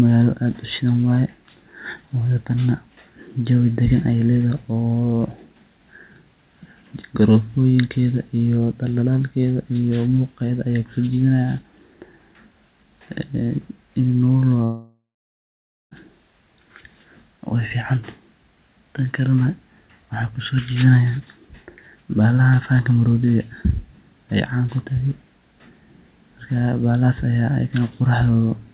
magaalo aad uu shidhaan waye . Oo hadane jawii dagaan aya leeda oo garofoyinkeda iyo daldalalkeda iyo muqeeda aya kusojidanaya een iin lugu waay fican taan kale neh maxa kusojidana bahalaha fanka maroodigaa aay caan kutahay marka bahalahas egen quruxdoda